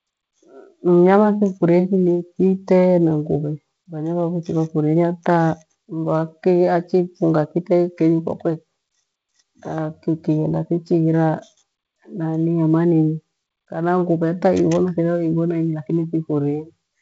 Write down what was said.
Mnyama thiphufurenyi ni kite na nguve, vanyama vyote vyakurenyi hata vakei achifunga kite kenyi kwakwe. nikighenda ghech ghira nani amani nyi kana nguve hata ivona hewawighonenyi lakini thiifurienyi